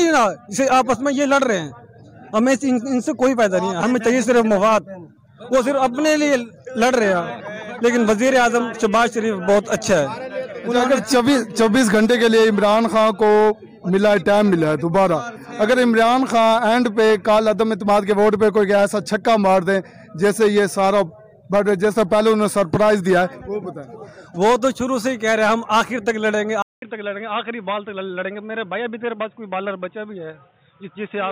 नहीं रहा इसे आपस में ये लड़ रहे हैं हमें इनसे कोई फायदा नहीं है हमें चाहिए सिर्फ मवाद वो सिर्फ अपने लिए लड़ रहे हैं लेकिन वजीर अजम शहबाज शरीफ बहुत अच्छा है अगर चौबीस चौबीस घंटे के लिए इमरान खान को मिला है टाइम मिला है दोबारा अगर इमरान खान एंड पे काल अदम अतमाद के वोट पे कोई ऐसा छक्का मार दें जैसे ये सारा बट जैसा पहले उन्होंने सरप्राइज दिया है वो बताए वो तो शुरू से ही कह रहे हैं हम आखिर तक लड़ेंगे आखिर तक लड़ेंगे आखिरी बाल तक लड़ेंगे मेरे भाई अभी तेरे पास कोई बालर बचा भी है जिस जिससे आप